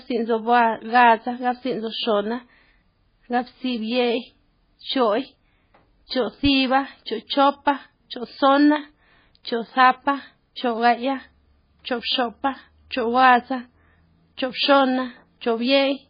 tzii nzo buaza gal tzii nzo bxona gal tzii biey chooi choo bziba choo chopa choo tsona choo thapa choo gaya choo xopa choop gaza choop xona choop yei